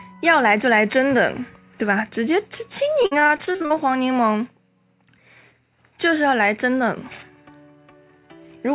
要来就来真的，对吧？直接吃青柠啊，吃什么黄柠檬？就是要来真的。如